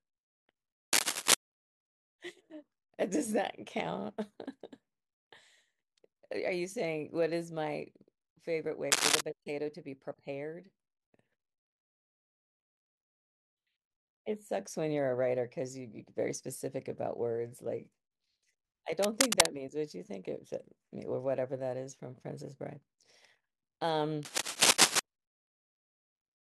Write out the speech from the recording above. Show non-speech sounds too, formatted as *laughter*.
*laughs* Does that count? *laughs* Are you saying what is my favorite way for the potato to be prepared? It sucks when you're a writer because you, you get very specific about words. Like, I don't think that means what you think it should, or whatever that is from Princess Bride. Um,